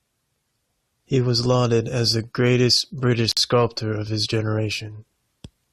He was lauded as the greatest British sculptor of his generation.